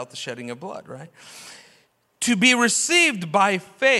the shedding of blood, right? To be received by faith.